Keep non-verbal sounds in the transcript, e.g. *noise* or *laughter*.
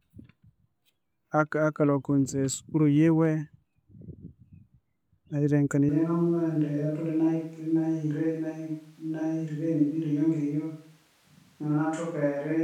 aka- kawunza esukuru yiwe, erilhengekania eriya ngamuburindi, atholhere *hesitation* enayihereraya ngemibiri eyongiyo inanganathoka